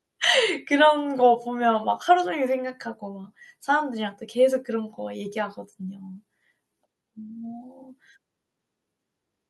그런 거 보면 막 하루 종일 생각하고 막 사람들이랑 또 계속 그런 거 얘기하거든요. 어.